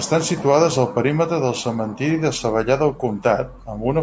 estan situades al perímetre del cementiri de Savallà del Comtat, amb una